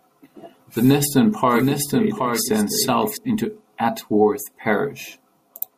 The Neston Park estate extends south into Atworth parish.